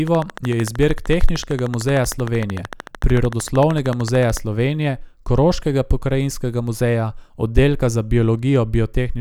je iz zbirk Tehniškega muzeja Slovenije, Prirodoslovnega muzeja Slovenije, Koroškega pokrajinskega muzeja, oddelka za biologijo Biotehniške